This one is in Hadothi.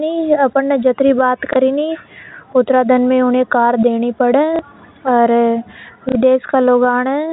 अपन ने जतरा दिन की बात करी उतना दन मे कार वापिस करनी पड़े। ओर विदेश का लोगों ने